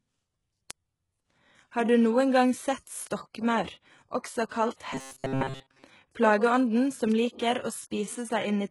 Har du noen gang sett stokkmaur, også kalt hestemaur, plageånden som liker å spise seg inn i